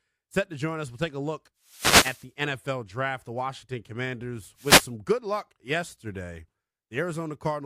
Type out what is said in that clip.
set to join us. We'll take a look at the NFL draft, the Washington Commanders, with some good luck yesterday. The Arizona Cardinals